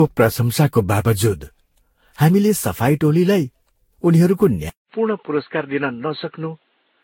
प्रशंसाको बावजुद, हामीले सफाई टोलीलाई उनीहरूको न्यायपूर्ण पुरस्कार दिन नसक्नु